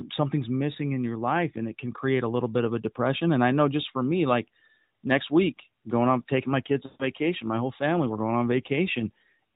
something's missing in your life and it can create a little bit of a depression and i know just for me like next week going on taking my kids vacation my whole family we're going on vacation